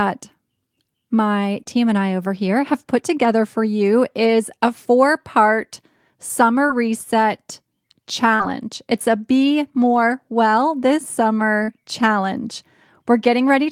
that my team and I over here have put together for you is a four part summer reset challenge. It's a Be More Well This Summer challenge. We're getting ready